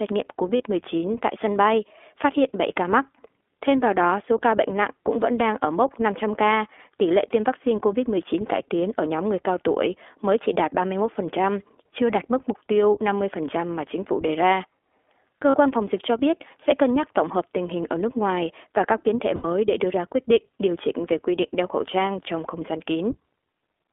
xét nghiệm COVID-19 tại sân bay, phát hiện 7 ca mắc. Thêm vào đó, số ca bệnh nặng cũng vẫn đang ở mốc 500 ca, tỷ lệ tiêm vaccine COVID-19 cải tiến ở nhóm người cao tuổi mới chỉ đạt 31%, chưa đạt mức mục tiêu 50% mà chính phủ đề ra. Cơ quan phòng dịch cho biết sẽ cân nhắc tổng hợp tình hình ở nước ngoài và các biến thể mới để đưa ra quyết định điều chỉnh về quy định đeo khẩu trang trong không gian kín.